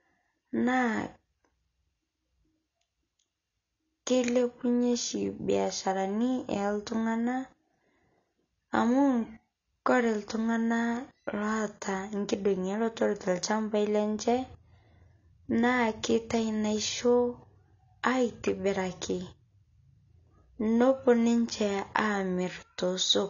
naa keilepunye shii biasharani e ltung'ana amu kore ltung'ana loata lkidong'o e lotoro te lchambai lenchee naa keitai naishoo aitibiraki nopoo ninchee amiir to